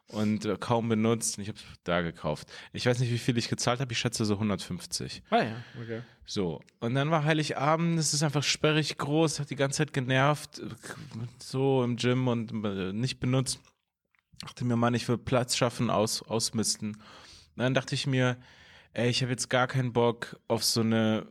und äh, kaum benutzt. Und ich habe es da gekauft. Ich weiß nicht, wie viel ich gezahlt habe. Ich schätze so 150. Ah ja, okay. So und dann war Heiligabend. Es ist einfach sperrig groß, hat die ganze Zeit genervt. So im Gym und äh, nicht benutzt. Dachte mir, Mann, ich will Platz schaffen, aus, ausmisten. Und dann dachte ich mir, ey, ich habe jetzt gar keinen Bock auf so eine,